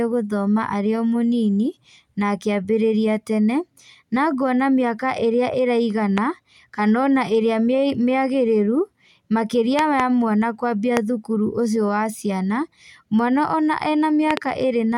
gũthoma arĩ o mũnini, na akĩambĩrĩria tene, na ngona mĩaka ĩrĩa ĩraigana, kana ona ĩrĩa mĩ mĩagĩrĩru, makĩria ya mwana kwambia thukuru ũcio wa ciana, mwana ona ena mĩaka ĩrĩ